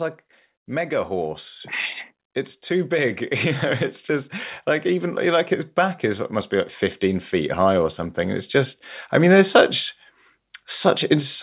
like mega horse. It's too big. You know, it's just like even like its back is must be like 15 feet high or something. It's just, I mean, there's such such insane